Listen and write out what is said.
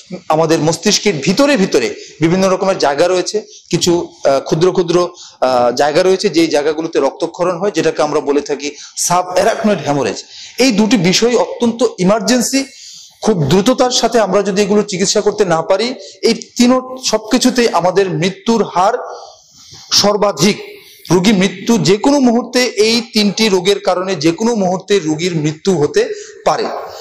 আমাদের মস্তিষ্কের ভিতরে ভিতরে বিভিন্ন রকমের জায়গা রয়েছে কিছু ক্ষুদ্র ক্ষুদ্র জায়গা রয়েছে যেই জায়গাগুলোতে রক্তক্ষরণ হয় যেটাকে আমরা বলে থাকি সাব অ্যারাকনয়েড হ্যামোরেজ এই দুটি বিষয় অত্যন্ত ইমার্জেন্সি খুব দ্রুততার সাথে আমরা যদি এগুলো চিকিৎসা করতে না পারি এই তিন সবকিছুতে আমাদের মৃত্যুর হার সর্বাধিক রুগী মৃত্যু যে কোনো মুহূর্তে এই তিনটি রোগের কারণে যে কোনো মুহূর্তে রোগীর মৃত্যু হতে পারে